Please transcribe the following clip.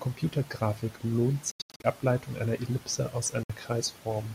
Computergrafik lohnt sich die Ableitung einer Ellipse aus einer Kreisform.